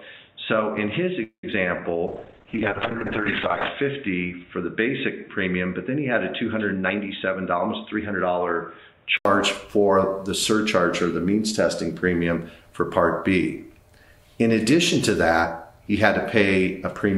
So in his example, he had 135.50 for the basic premium, but then he had a 297 almost 300 dollar charge for the surcharge or the means testing premium for Part B. In addition to that, he had to pay a premium